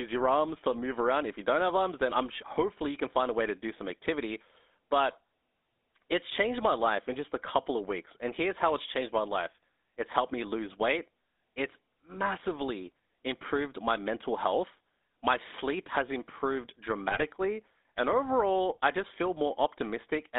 use your arms to move around. If you don't have arms, then I'm sh- hopefully you can find a way to do some activity. But it's changed my life in just a couple of weeks. And here's how it's changed my life. It's helped me lose weight. It's massively improved my mental health. My sleep has improved dramatically. And overall, I just feel more optimistic